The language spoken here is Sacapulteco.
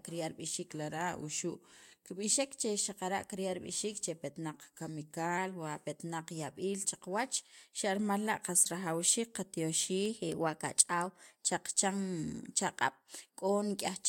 kirya' rib'ixiik lara', wuxu' kib'ixek che xaqara' kirya' rib'ixiik che petnaq kamikaal, wa petnaq yab'iil cha qawach xa' rimal la' rajawxiik qatyoxij wa qach'aw cha qachan chaq'ab' k'o nik'yaj